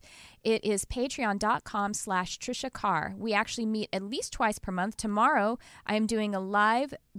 it is patreon.com slash Trisha Carr. We actually meet at least twice per month. Tomorrow, I am doing a live